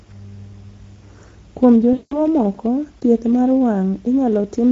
Kuom moko, thieth mar wang' inyalo tim